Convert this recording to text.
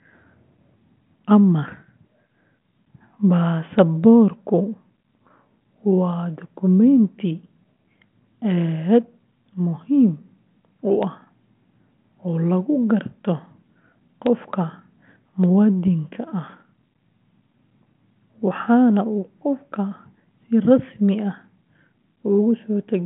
ama baasaboorku waa dukumeenti aad muhiim u ah oo lagu garto qofka muwaadinka ah, waxaana uu qofka si rasmi ah ugu